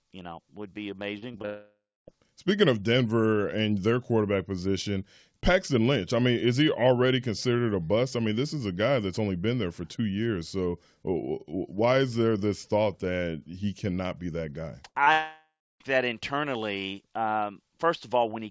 you know, would be amazing, but Speaking of Denver and their quarterback position, Paxton Lynch. I mean, is he already considered a bust? I mean, this is a guy that's only been there for two years. So uh, why is there this thought that he cannot be that guy? I that internally, um, first of all, when he